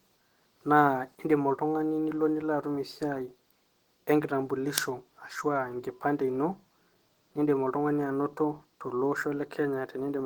na indim oltungani nilo nilo atum esiai enkitambulisho ashu o enkipande ino indim oltungani anoto telosho lekenya tendip